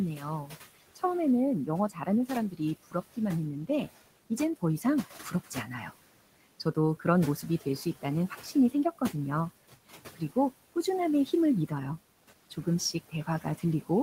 지났네요. 처음에는 영어 잘하는 사람들이 부럽기만 했는데, 이젠 더 이상 부럽지 않아요. 저도 그런 모습이 될 수 있다는 확신이 생겼거든요. 그리고 꾸준함의 힘을 믿어요. 조금씩 대화가 들리고